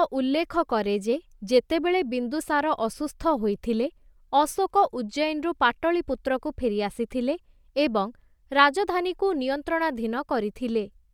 ଉଲ୍ଲେଖକରେ ଯେ, ଯେତେବେଳେ ବିନ୍ଦୁସାର ଅସୁସ୍ଥ ହୋଇଥିଲେ, ଅଶୋକ ଉଜ୍ଜୈନରୁ ପାଟଳୀପୁତ୍ରକୁ ଫେରି ଆସିଥିଲେ ଏବଂ ରାଜଧାନୀକୁ ନିୟନ୍ତ୍ରଣାଧୀନ କରିଥିଲେ ।